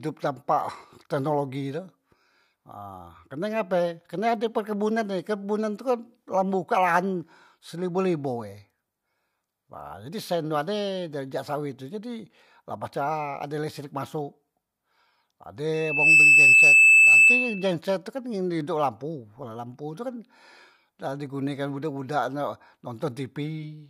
hidop tanpa teknologi tu, ha karne ngape karne ade perkebunan tadi, perkebunan tu kan la mbuka lahan selibo- libo e, ha jadi sen tu ade jak sawet tu jadi la pacak ade lestrek masok ade wong beli jenset, nah tu jenset tu kan yang di ngidop lampu, la lampu tu kan la digunekan budak- budak nak nonton tipi